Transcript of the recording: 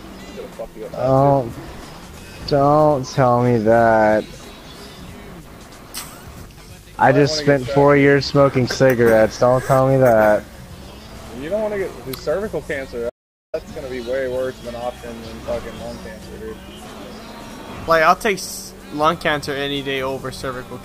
man. Don't, don't tell me that. I just spent four years smoking cigarettes, don't tell me that. You don't want to get cervical cancer, that, that's going to be way worse of an option than fucking lung cancer, dude. Like, I'll take lung cancer any day over cervical